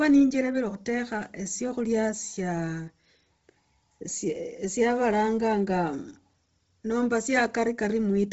nenjereve khutekha syakhula sya sya syovolanganga nomba sya akarikari